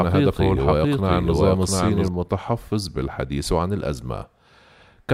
هدفه الحقيقي هو إقناع النظام الصيني المتحفظ بالحديث عن الأزمة